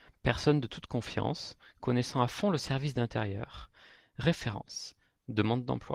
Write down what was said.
Personne de toute confiance, connaissant à fond le service d'intérieur, références, demande emploi.